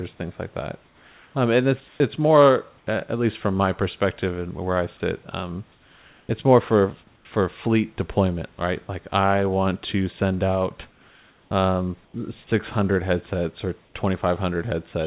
things like that. Um, and it's it's more, at least from my perspective and where I sit, um, it's more for for fleet deployment, right? Like I want to send out um, 600 headsets or 2500 headsets